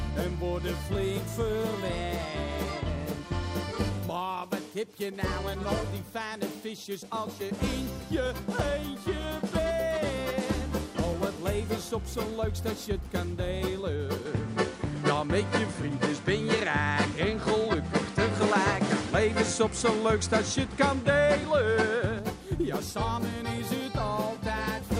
en worden flink verwend. Maar wat heb je nou en al die fijne visjes als je in je eentje bent? Oh, het leven is op zijn leukst als je het kan delen. Ja, met je vrienden ben je rijk en gelukkig is op zijn leukst als je het kan delen. Ja, samen is het altijd